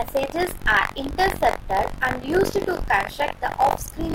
messages are intercepted and used to construct the off-screen